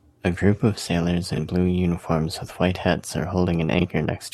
A group of sailors in blue uniforms with white hats are holding an anchor next